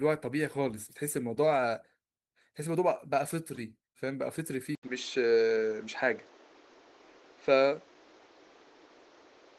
اللي هو طبيعي خالص بتحس الموضوع تحس الموضوع بقى, بقى فطري فاهم بقى فطري فيك مش مش حاجة ف